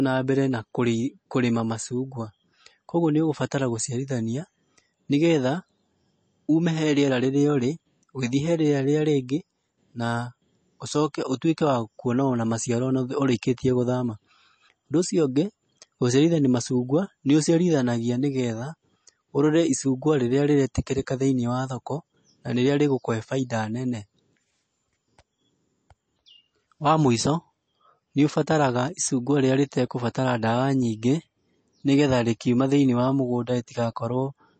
ona mbere na kũrĩma macungwa. Kuoguo nĩũgũbatara gũciarithania, nĩgetha ume he riera rĩrĩa ũrĩ, ũgĩthiĩ he rĩera rĩrĩa rĩngĩ, na ũcoke ũtuĩke wa kuona ona maciaro ona ũrĩkĩtie gũthama. Ũndũ ũcio ũngĩ, gũciarithania macungwa, nĩũciarithanagia nĩgetha, ũrore icungwa rĩrĩa rĩretĩkĩrĩka thĩiniĩ wa thoko, na rĩrĩa rĩgũkũhe bainda nene pause. Wa mũico, nĩũbataraga icungwa rĩrĩa rĩtegũbatara ndawa nyingĩ, nĩgetha rĩkiuma thĩiniĩ wa mũgũnda rĩtigakorũo